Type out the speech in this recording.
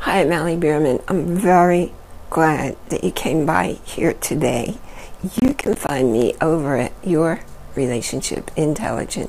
Hi, I'm Ali Bierman. I'm very glad that you came by here today. You can find me over at yourrelationshipintelligence.com.